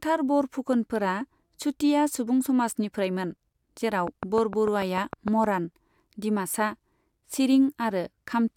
बरफुकनफोरा चुटिया सुबुंसमाजनिफ्रायमोन, जेराव बरबरुआया मरान, दिमासा, चिरिं आरो खामति